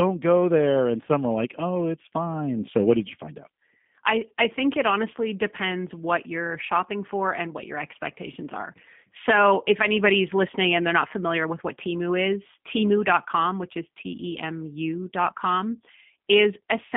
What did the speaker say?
don't go there. And some were like, Oh, it's fine. So what did you find out? I, I think it honestly depends what you're shopping for and what your expectations are. So if anybody's listening and they're not familiar with what Temu is, Temu.com, which is T E M U.com, is